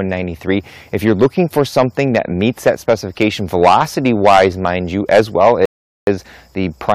M193. If you're looking for something that meets that specification velocity-wise, mind you, as well as the